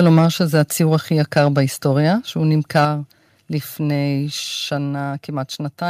ולומר שזה הציור הכי יקר בהיסטוריה, שהוא נמכר לפני שנה, כמעט שנתיים,